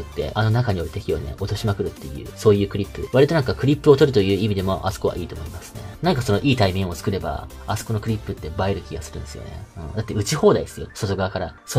って、あの中におて火をね、落としまくるっていう、そういうクリップ。割となんかクリップを取るという意味でも、あそこはいいと思いますね。なんかそのいいタイミングを作れば、あそこのクリップって映える気がするんですよね。うん、だって打ち放題ですよ。外側から。そ